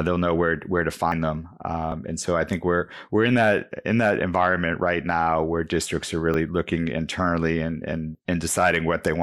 they'll know where where to find them. Um, and so I think we're we're in that in that environment right now where districts are really looking internally and and and deciding what they